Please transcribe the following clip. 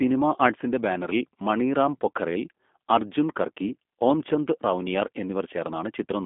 cinema ആർട്സിന്റെ ബാനറിൽ മണി റാം പൊഖറെൽ, അർജുൻ കർക്കി, ഓം ചന്ദ് റൌനിയർ എന്നിവർ ചേർന്നാണ് ചിത്രം